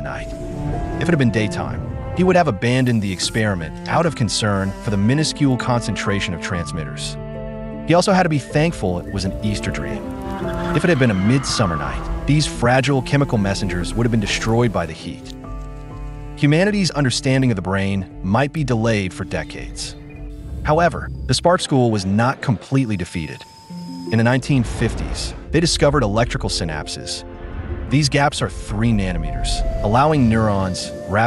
night. If it had been daytime, he would have abandoned the experiment out of concern for the minuscule concentration of transmitters. He also had to be thankful it was an Easter dream. If it had been a midsummer night, these fragile chemical messengers would have been destroyed by the heat. Humanity's understanding of the brain might be delayed for decades. However, the Spark School was not completely defeated. In the 1950s, they discovered electrical synapses, these gaps are 3 nanometers, allowing neurons rapid